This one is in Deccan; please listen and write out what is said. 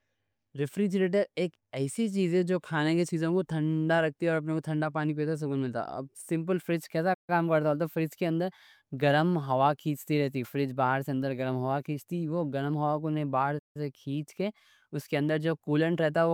ریفرجریٹر ایک ایسی چیز ہے جو کھانے کی چیزاں کو ٹھنڈا رکھتی۔ وہ